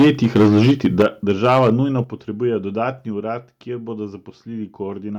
podjetjih razložiti, da država nujno potrebuje dodatni urad, kjer bodo zaposlili